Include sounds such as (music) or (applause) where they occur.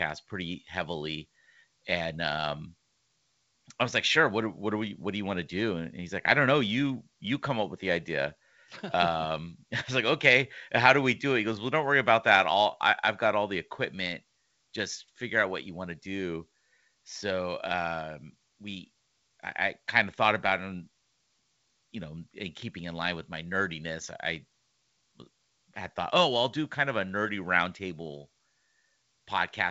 pretty heavily. And um, I was like, sure. What what do we what do you want to do? And he's like, I don't know. You you come up with the idea. (laughs) um, (laughs) I was like, okay. How do we do it? He goes, well, don't worry about that. All I, I've got all the equipment. Just figure out what you want to do. So um, we, I, I kind of thought about it. You know, in keeping in line with my nerdiness, I had thought, oh, well, I'll do kind of a nerdy roundtable podcast,